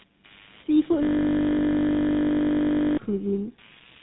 Seafood cuisine